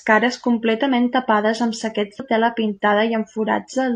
cares completament tapades amb saquets de tela pintada i amb forats